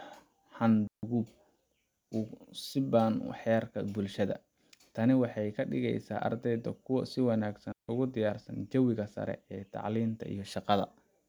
xadgudub ku saabsan xeerarka bulshada. Tani waxay ka dhigaysaa ardayda kuwo si wanaagsan ugu diyaarsan jawiga sare ee tacliinta iyo shaqada.